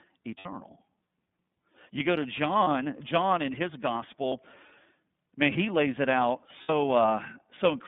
eternal. You go to John, John in his gospel, man, he lays it out so, uh, so